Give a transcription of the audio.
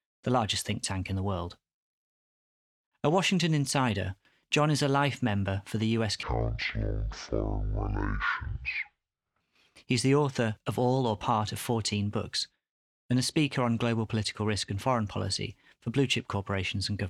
the largest think tank in the world. A Washington insider, John is a life member for the US Council on Foreign Relations. He's the author of all or part of 14 books and a speaker on global political risk and foreign policy for blue chip corporations and